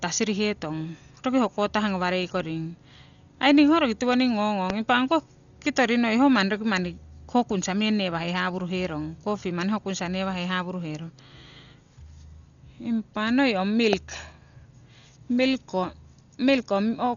sirihetong, roki ho kotah ngawarei koring. Aii ningii ho roki tiwoning ngongong, impah ong koh kitori noi ho manni roki ho kunsa meng newahe hawuruherong, coffee ho manni kunsa newahe hawuruherong. Impa noi ong milk, milk ko, milk ong